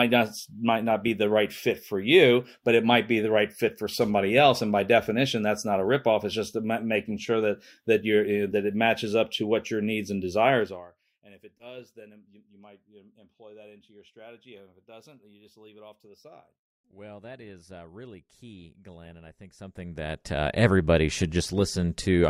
not might not be the right fit for you but it might be the right fit for somebody else and by definition that's not a rip off it's just making sure that that you're that it matches up to what your needs and desires are and if it does then um, you, you might employ that into your strategy you. If it doesn't, then you just leave it off to the side. Well, that is uh, really key, Glenn, and I think something that uh, everybody should just listen to. I